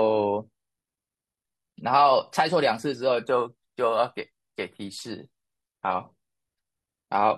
后然后猜错两次之后就就要给给提示。好，好，